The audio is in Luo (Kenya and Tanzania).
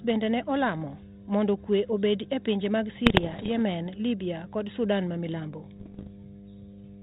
bende ne olamo mondo kwe obedi e pinje mag Syria, Yemen, Libya kod Sudan ma Milambo.